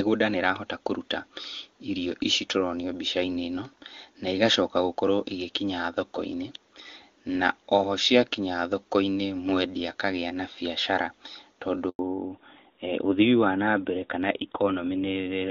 mĩgũnda nĩrahota kũruta irio ici tũronio mbica-inĩ ĩno, na igacoka gũkorwo igĩkinya thoko-inĩ na o ho ciakinya thoko-inĩ mwendia akagĩa na biacara. Tondũ ũthii wa nambere kana economy nĩĩreka